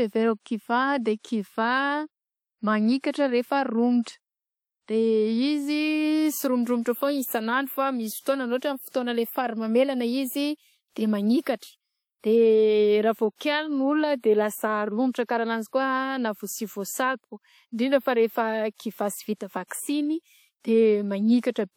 fiheverako kivà de kivà de manikatra rehefa romotra de izy sy romotromotro foagna isanandro fa misy fotoagna raha ôhatra fotoana le fary mamelana izy de manikatra de raha vao kiariny ny olona de lasa romotra karaha an'azy koa na vao tsy voatsabo ndrindra fa rehefa kivà tsy vita vakisiny de manikatra